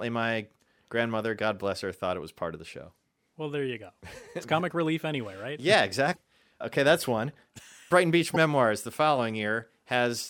my grandmother, God bless her, thought it was part of the show. Well, there you go. It's comic relief anyway, right? Yeah, exactly. Okay, that's one. Brighton Beach Memoirs, the following year, has